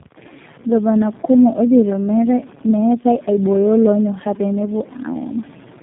Gavana Cuomo ojoito metae aiboyo lonyora pemepuo ayama.